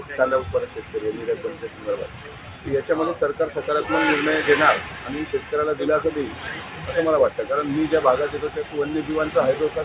शेत कांदा उत्पादक शेतकरी निर्यात बंदच्या संदर्भात याच्यामध्ये सरकार सकारात्मक निर्णय घेणार आणि शेतकऱ्याला दिलासा देईल असं मला वाटतं कारण मी ज्या भागात येतो त्यात वन्यजीवांचा हायड्रोचा